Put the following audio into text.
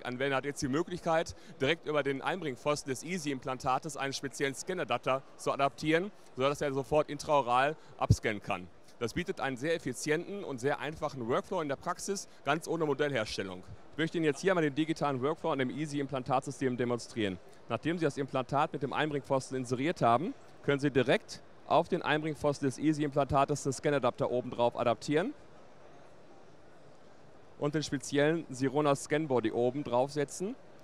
Zerek-Anwender hat jetzt die Möglichkeit, direkt über den Einbringpfosten des Easy-Implantates einen speziellen scanner zu adaptieren, sodass er sofort intraoral abscannen kann. Das bietet einen sehr effizienten und sehr einfachen Workflow in der Praxis, ganz ohne Modellherstellung. Ich möchte Ihnen jetzt hier einmal den digitalen Workflow an dem Easy Implantatsystem demonstrieren. Nachdem Sie das Implantat mit dem Einbringpfosten inseriert haben, können Sie direkt auf den Einbringpfosten des Easy Implantates den Scanadapter oben drauf adaptieren und den speziellen Sirona Scanbody oben draufsetzen